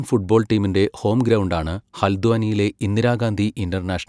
football ടീമിന്റെ home ഗ്രൗണ്ടാണ് ഹൽദ്വാനിയിലെ ഇന്ദിരാഗാന്ധി ഇന്റർനാഷണൽ